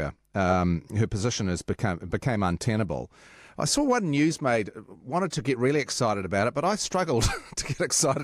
um, her position has become became untenable. I saw one newsmaid uh, wanted to get really excited about it, but I struggled to get excited.